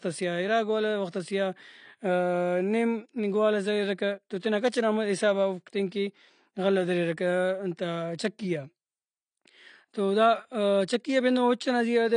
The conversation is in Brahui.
وختسے آ اِرا گوالہ وختسے آ نیم گوالس دریرکہ تو تینا کچ ئنا حسابا اوفک تیکہ غلہ دریرکہ انتا چکی آ تو دا چکی آ بھی ہندنو اُچ سے نا زیہا